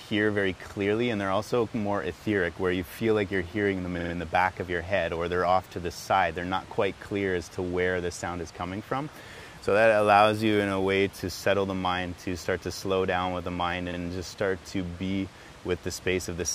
hear very clearly, and they're also more etheric, where you feel like you're hearing them in the back of your head or they're off to the side. They're not quite clear as to where the sound is coming from. So that allows you in a way to settle the mind, to start to slow down with the mind and just start to be with the space of the